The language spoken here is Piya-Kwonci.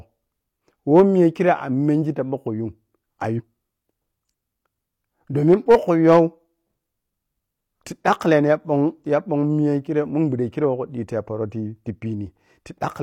weh miya kirre a’menji toh ɓou khu yum kha domin ɓou khu youw ti dakklani ya bong-ya bong miya kirre munɓudde kirre woh khu dii tiya poro ti-ti pini ti dakkleni